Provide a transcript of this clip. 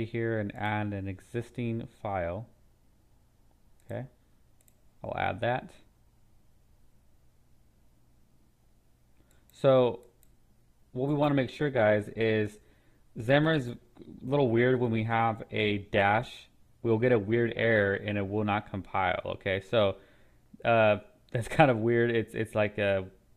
here and add an existing file. Okay, I'll add that. So what we wanna make sure guys is Xamarin is a little weird when we have a dash. We'll get a weird error and it will not compile. Okay, so uh, that's kind of weird. It's it's like a